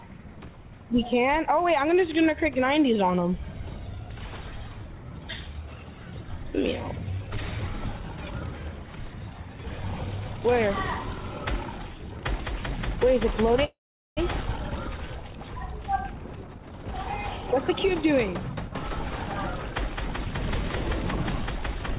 We can? Oh wait, I'm just gonna crank 90s on them. Where? Wait, is it floating? What's the cube doing?